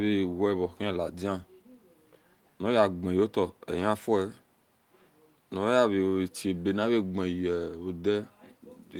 ovohilidia niyagen yota ehifue ovoyavati ebe navegn udie